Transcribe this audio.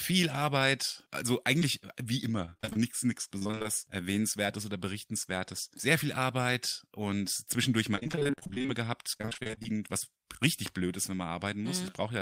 viel Arbeit. Also eigentlich äh, wie immer. Also nichts, nichts besonders erwähnenswertes oder berichtenswertes. Sehr viel Arbeit und zwischendurch mal Internetprobleme gehabt, ganz schwerwiegend, was richtig blöd ist, wenn man arbeiten muss. Mhm. Ich brauche ja